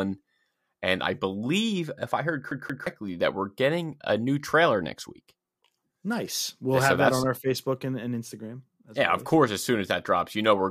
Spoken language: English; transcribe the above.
And I believe, if I heard correctly, that we're getting a new trailer next week. Nice. We'll so have that on our Facebook and, and Instagram. Yeah, always. of course. As soon as that drops, you know we're